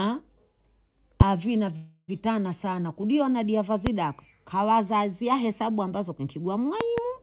Havina vitana sana kuduyonadia kavinaka kawazazia hesabu ambazo nkigwammaimu